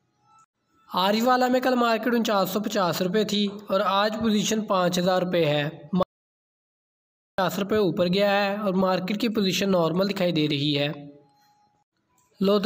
आरीवाला में कल मार्केट उनचास सौ पचास रुपये थी और आज पोजीशन पाँच हज़ार रुपये है पचास रुपये ऊपर गया है और मार्केट की पोजीशन नॉर्मल दिखाई दे रही है लोधरा